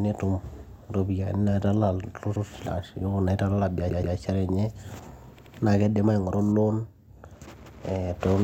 tenetum iropiyiani naitalala ilturruri ashu naitala biashara enye naa kidim aing'oru loan eh